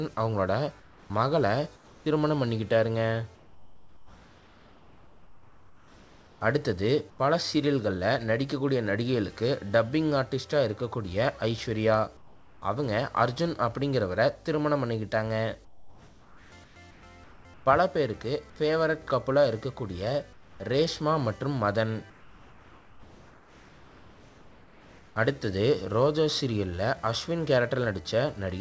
அவங்களோட மகளை திருமணம் பண்ணிக்கிட்டாருங்க அடுத்தது பல சீரியல்களில் நடிக்கக்கூடிய நடிகைகளுக்கு டப்பிங் ஆர்டிஸ்ட்டாக இருக்கக்கூடிய ஐஸ்வர்யா அவங்க அர்ஜுன் அப்படிங்கிறவரை திருமணம் பண்ணிக்கிட்டாங்க பல பேருக்கு ஃபேவரட் கப்புலாக இருக்கக்கூடிய ரேஷ்மா மற்றும் மதன் அடுத்தது ரோஜா சீரியலில் அஸ்வின் கேரக்டரில் நடித்த நடிகர்